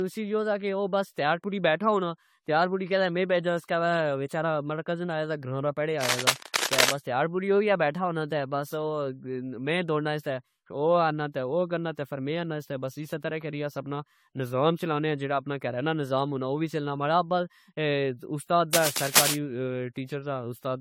اسی یو سا کہ او دیاڑ پوری بیٹا ہونا دیاڑ پوری کدہ میں بئی جاس کدہ بیچارا ماڑا کزن آیا سا گرا دا پڑے آیا دا بس دیاڑ پوری اوہ بیٹھا ہونا تہ بس او میں دوڑناس تہ او آنا او گنا تہ میں آنا تہ بس اسہ ترہ کری اساں آپنا نظام چلانے آ جیڑا اپنا کرہ نا نظام ہونا او چلنا ماڑا ابا استاد دا سرکاری تیچر دا استاد